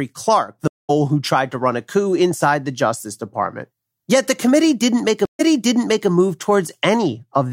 Clark, the mole who tried to run a coup inside the Justice Department. Yet the committee didn't make a move towards any of